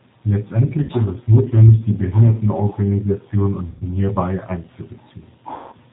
Letztendlich ist es notwendig, die Behindertenorganisationen und Nhierbei einzubeziehen.